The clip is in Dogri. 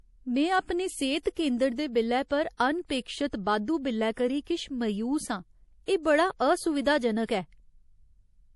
में अपने सेह्त केंदर दे बिल्लै पर अनपेक्षत बाद्धू बिल्लै करी किश मायूस आं, एह् बड़ा असुविधाजनक ऐ।